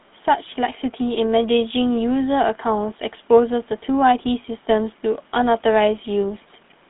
such laxity in managing user accounts exposes the two I T systems to unauthorised used